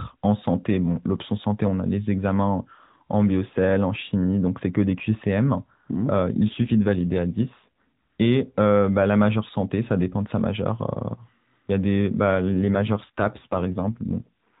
en santé. Bon, l'option santé, on a les examens en biocell, en chimie, donc c'est que des QCM. Mmh. il suffit de valider à 10. Et bah, la majeure santé, ça dépend de sa majeure. Il y a des, bah, les majeures STAPS, par exemple, bon,